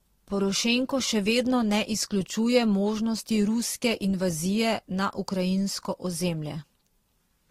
Porošenko še vedno ne izključuje možnosti ruske invazije na ukrajinsko ozemlje.